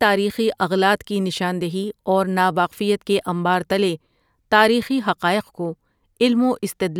تاریخی اغلاط کی نشان دہی اور ناواقفیت کے انبار تلے تاریخی حقائق کو علم و استدلال